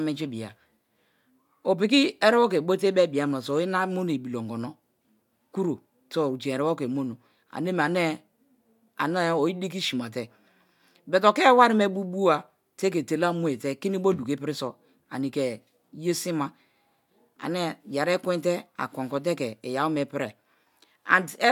menji bia. Opiki erebo ke bo te i bebia mineso ori-ina monia ibilo ogono kuro so ojen erebo ke mono. Aneme ane ane ori-idikisima te. But oke warime bu buwa, teke etela-a mue te kinibo duko-ipiri so anike yesima. Ane yeri ekwen te akon konte ke iyawome piri ari.